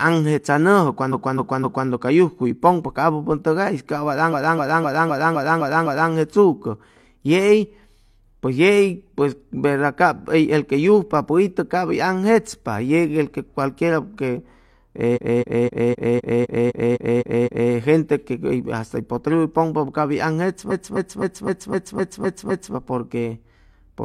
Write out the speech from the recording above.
aŋjetzanʉjʉ cuando ca yujcuy pʉŋpa ca apupʉntʉgais cap wat anjetzucʉ yei pues yei pues verda cap el que yujpapʉ itʉ cap hʉy aŋjechpa yeg el que cualquiera que gente que hasta hʉy potreru pʉŋpa cap hʉy aŋjechpa porque